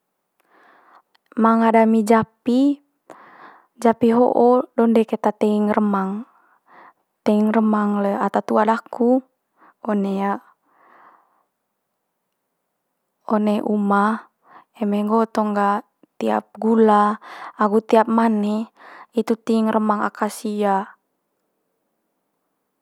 manga dami japi, japi ho'o donde keta teing remang, teing remang le ata tu'a daku one one uma eme nggo'o tong gah tiap gula agu tiap mane hitu teing remang akasia.